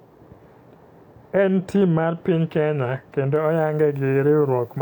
En tim mar piny kenya kendo oyange gi riwruok